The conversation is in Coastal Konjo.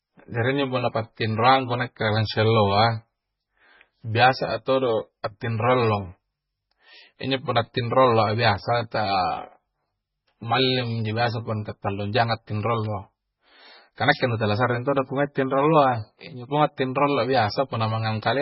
injo punna pattindroangku nakke si alloa biasa a todo attindro allo injo punna tinro alloa biasa ta mallingmi injo biasa punna ka tallung jangan tindro allo kah nakke tala ku sa'ring todo ku ngai tindro alloa injo ku ngai tindro allo biasa punna mangang